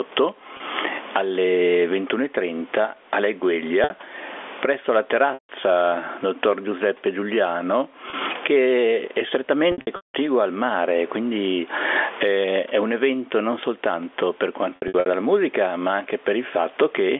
18 alle 21.30 a Legueglia presso la terrazza dottor Giuseppe Giuliano che è strettamente contigua al mare, quindi eh, è un evento non soltanto per quanto riguarda la musica, ma anche per il fatto che